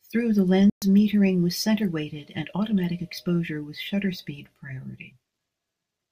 Through the lens metering was center weighted and automatic exposure was shutter speed priority.